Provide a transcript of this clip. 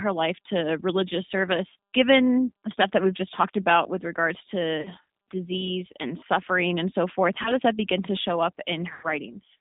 her life to religious service. Given the stuff that we've just talked about with regards to disease and suffering and so forth, how does that begin to show up in her writings?